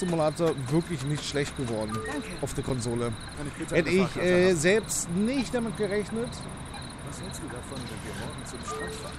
Bus-Simulator wirklich nicht schlecht geworden Danke. auf der Konsole. Hätte ich äh, selbst nicht damit gerechnet. Was hältst du davon, wenn wir morgen zum Strand